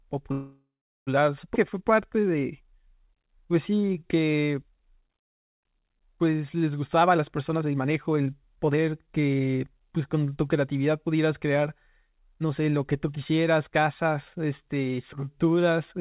popular. Supongo que fue parte de, pues sí, que pues les gustaba a las personas el manejo, el poder que pues con tu creatividad pudieras crear no sé, lo que tú quisieras, casas, este, estructuras,